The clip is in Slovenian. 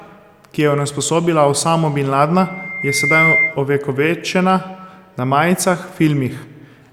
ki je onesposobila Osamo bin Ladna je sedaj ovekovečena na majicah, filmih,